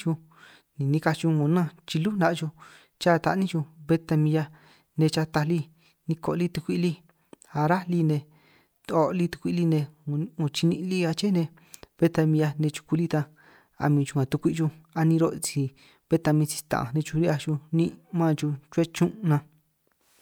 xuj ni nikaj xuj unanj chilú 'na' xuj cha ta'ní xuj, be ta min 'hiaj chataj lí niko' lí tukwi' lí aráj lí nej o' lí tukwi' lí nej 'ngo chi'nin' lí aché nej, bé ta min 'hiaj nej chuku lí ta a'min xuj nga tukwi' anin ruhuo' si bé ta min si sta'anj nej xuj ri'hiaj xuj man xuj ruhua chiñún' nan.